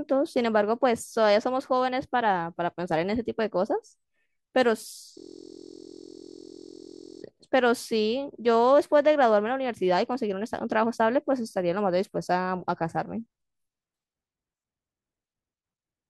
juntos. Sin embargo, pues todavía somos jóvenes para, para pensar en ese tipo de cosas. Pero, s- pero sí, yo después de graduarme en la universidad y conseguir un, esta- un trabajo estable, pues estaría lo más dispuesta a, a casarme.